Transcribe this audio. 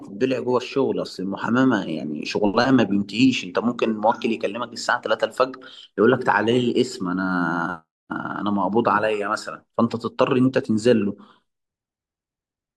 هتتبلع جوه الشغل اصل المحاماه يعني شغلها ما بينتهيش انت ممكن موكل يكلمك الساعه 3 الفجر يقول لك تعالى لي القسم انا انا مقبوض عليا مثلا فانت تضطر ان انت تنزل له